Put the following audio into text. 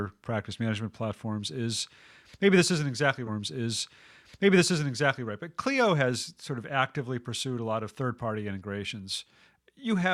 practice management platforms is maybe this isn't exactly right but clio has sort of actively pursued a lot of third party integrations you have